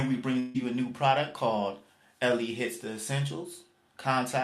we bring you a new product called LE Hits the Essentials Kontakt